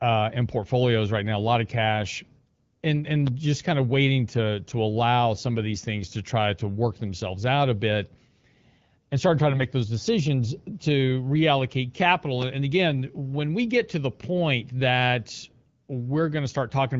uh, and portfolios right now. A lot of cash, and and just kind of waiting to to allow some of these things to try to work themselves out a bit and start trying to make those decisions to reallocate capital. And again, when we get to the point that we're going to start talking